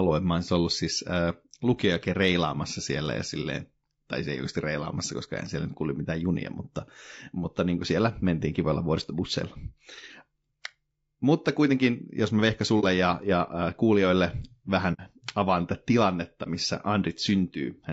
alue. Mä olisin siis ollut siis äh, lukioikin reilaamassa siellä ja silleen, tai se ei oikeasti reilaamassa, koska en siellä nyt kulje mitään junia, mutta, mutta niin kuin siellä mentiin kivalla vuoristobusseilla. Mutta kuitenkin, jos mä ehkä sulle ja, ja äh, kuulijoille vähän avaan tätä tilannetta, missä Andrit syntyy. Hän